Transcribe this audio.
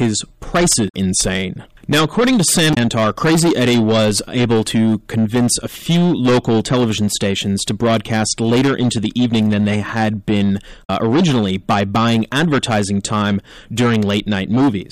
his prices insane. Now, according to Sam Antar, Crazy Eddie was able to convince a few local television stations to broadcast later into the evening than they had been uh, originally by buying advertising time during late night movies.